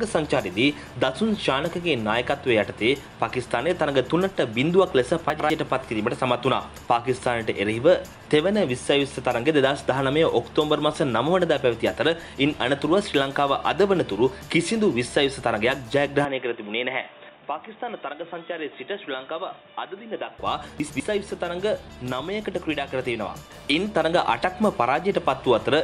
සංචාරයේදී දසුන් ශානකගේ නායකත්වය යටතේ පාකිස්තානයේ තරග 3ට බිඳුවක් ලෙස පරාජයට පත් කිරීමට සමත් වුණා. පාකිස්තානයට එරෙහිව තෙවන 2020 තරගය 2019 ඔක්තෝබර් මාස 9 වනදා පැවති අතර ඉන් අනතුරුව ශ්‍රී ලංකාව අද වනතුරු කිසිදු විස්සයුස තරගයක් ජයග්‍රහණය කර තිබුණේ නැහැ. පාකිස්ාන තරග සංචාරය සිට ශ්‍රී ලංකාව අදදින දක්වා විස්සයිවිස තරග නමයකට ක්‍රඩා කරතියෙනවා. ඉන් තරඟ අටක්ම පරාජයට පත්තු අතර